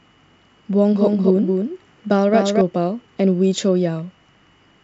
Wong Hock Boon Balraj Gopal and Wee Cho Yaw